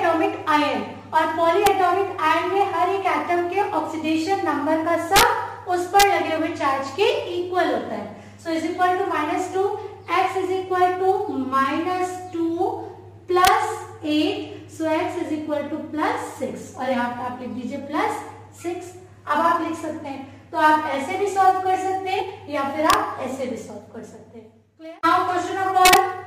ion और polyatomic ion में हर एक एटम के ऑक्सीडेशन नंबर का सब उस पर लगे हुए चार्ज के इक्वल होता है so is equal to minus two x is equal to minus two plus eight so x is equal to plus six और यहाँ पे आप लिख दीजिए प्लस सिक्स अब आप लिख सकते हैं तो आप ऐसे भी सॉल्व कर सकते हैं या फिर आप ऐसे भी सॉल्व कर सकते हैं क्लियर नाउ क्वेश्चन नंबर